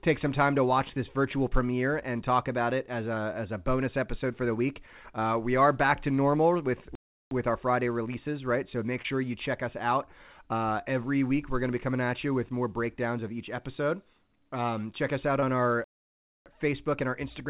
take some time to watch this virtual premiere and talk about it as a, as a bonus episode for the week. Uh, we are back to normal with, with our Friday releases, right? So make sure you check us out. Uh, every week, we're going to be coming at you with more breakdowns of each episode. Um, check us out on our Facebook and our Instagram